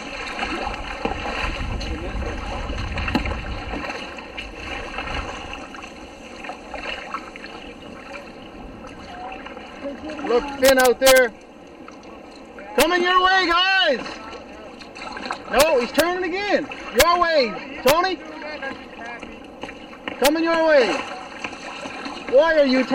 Look, fin out there. Coming your way, guys! No, he's turning again. Your way, Tony. Coming your way. Why are you